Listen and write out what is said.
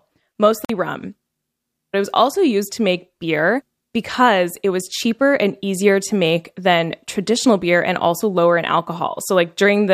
mostly rum. It was also used to make beer because it was cheaper and easier to make than traditional beer and also lower in alcohol. So, like during